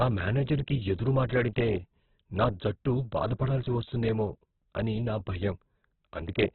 మేనేజర్కి ఎదురు మాట్లాడితే, నా జట్టు బాధపడాల్సి వస్తుందేమో అని నా భయం ,అందుకే